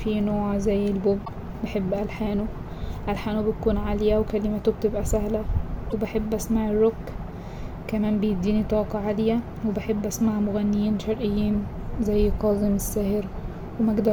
فيه نوع زي البوب بحب ألحانه، ألحانه بتكون عالية وكلماته بتبقى سهلة وبحب أسمع الروك كمان بيديني طاقة عالية وبحب أسمع مغنيين شرقيين زي كاظم الساهر وماجدة